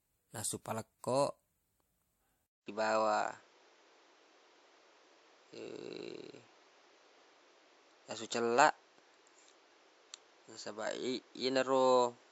nasu palekko sibawa nasu cellaq nasabaq ye- yenaro